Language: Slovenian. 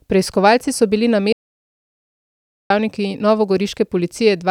Preiskovalci so bili na predstavniki novogoriške policije